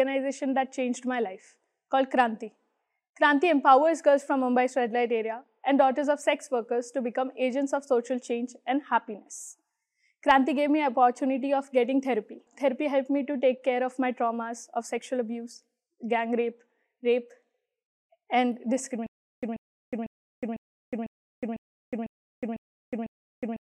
organization that changed my life called Kranti. Kranti empowers girls from Mumbai's red light area and daughters of sex workers to become agents of social change and happiness. Kranti gave me opportunity of getting therapy. Therapy helped me to take care of my traumas of sexual abuse, gang rape, rape and discrimination.